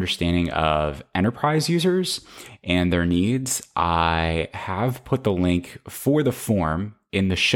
understanding of enterprise users and their needs. I have put the link for the form in the show